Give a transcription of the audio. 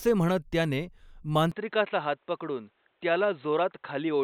असे म्हणत त्याने मांत्रिकाचा हात पकडून त्याला जोरात खाली